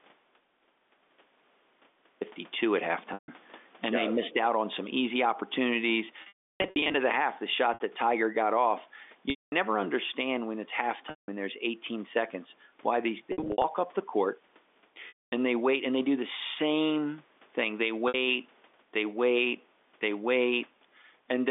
52 at halftime. And they missed out on some easy opportunities. Even at the end of the half, the shot that Tiger got off. You never understand when it's halftime and there's 18 seconds why these they walk up the court and they wait and they do the same thing. They wait, they wait, they wait, and